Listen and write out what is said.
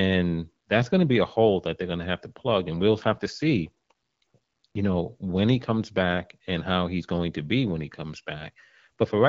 And that's going to be a hole that they're going to have to plug, and we'll have to see you know, when he comes back and how he's going to be when he comes back. But for right